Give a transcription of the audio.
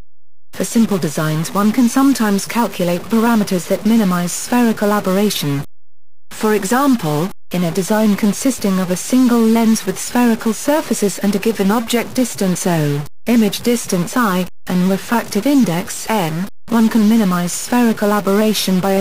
For simple designs one can sometimes calculate parameters that minimize spherical aberration. For example, in a design consisting of a single lens with spherical surfaces and a given object distance O, image distance I, and refractive index N, one can minimize spherical aberration by